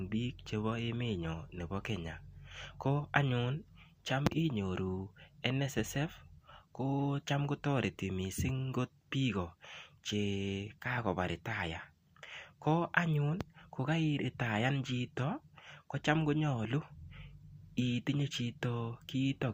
biik ab emenyon nebo Kenya, ko anyun cham inyoru kotoreti missing biik chekaba retire, ko anyun tam iretaiyan chito konyolu itinye chito kiito